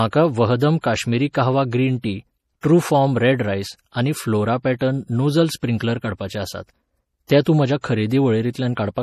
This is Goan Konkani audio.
म्हाका वहदम Kashmiri kahwa green tea, Trufarm red rice आनी फ्लोरा पॅटर्न नोजल स्प्रिंकलर काडपाचे आसात, ते तूं म्हज्या खरेदी वळेरेंतल्यान काडपाक